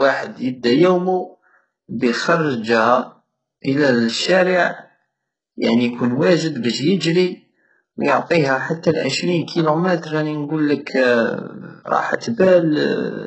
واحد يبدى يوم بخرجة الى الشارع يعني يكون واجد بش يجري وعطيها حتى لعشرين كيلوميتر راني نقولك راحت بال